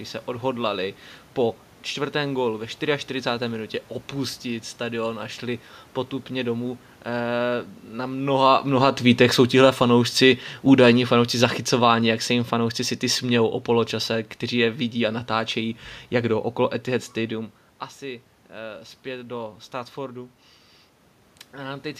se odhodlali po čtvrtém gol ve 44. minutě opustit stadion a šli potupně domů. Eh, na mnoha, mnoha tweetech jsou tihle fanoušci, údajní fanoušci zachycování, jak se jim fanoušci City smějou o poločase, kteří je vidí a natáčejí, jak do okolo Etihad Stadium, asi eh, zpět do Stratfordu. Eh, teď